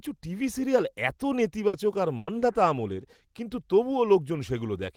কিছু TV serial এত নেতিবাচক আর মান্ধাতা আমলের কিন্তু তবুও লোকজন সেগুলো দেখে!